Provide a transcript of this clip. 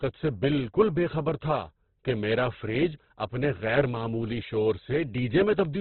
سے بالکل بے خبر تھا کہ میرا فریج اپنے غیر معمولی شور سے ڈی جے میں تبدیل